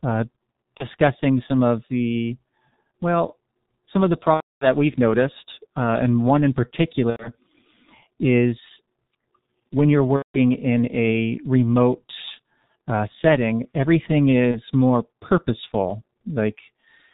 uh, discussing some of the, well, some of the problems that we've noticed. Uh, and one in particular is when you're working in a remote uh, setting, everything is more purposeful. Like,